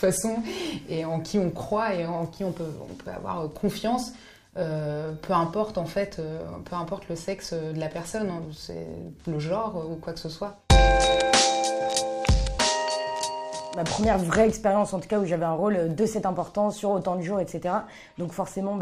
façon, et en qui on croit et en qui on peut, peut avoir euh, confiance, peu importe en fait, peu importe le sexe de la personne, hein, le genre ou quoi que ce soit. ma première vraie expérience, en tout cas, où j'avais un rôle euh, de cette importance, sur autant de jours, etc. Donc forcément,